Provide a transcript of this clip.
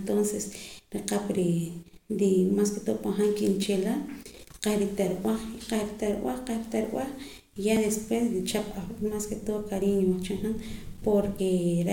entonces nriqap mas ke todo cuando han kinchila qah riterab'aj qahriterab'aj qahriterab'aj y ya despues nrichap maas ke todo cariño wahchin han porke